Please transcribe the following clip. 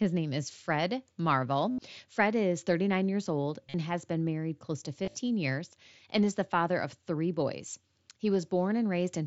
His name is Fred Marvel. Fred is 39 years old and has been married close to 15 years and is the father of three boys. He was born and raised in